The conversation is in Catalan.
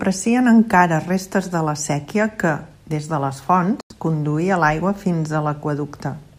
aprecien encara restes de la séquia que, des de les fonts, conduïa l'aigua fins a l'aqüeducte.